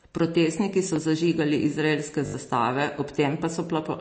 Protestniki so zažigali izraelske zastave, ob tem pa so